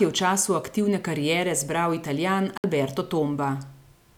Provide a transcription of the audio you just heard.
je v času aktivne kariere zbral Italijan Alberto Tomba.